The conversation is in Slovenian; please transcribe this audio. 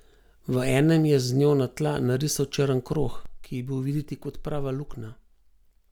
V enem je z njo na tla narisal črn krog, ki je bil videti kot prava luknja.